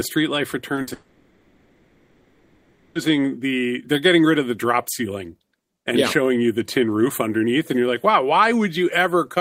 street life returns exposing the they're getting rid of the drop ceiling and yeah. showing you the tin roof underneath and you're like wow why would you ever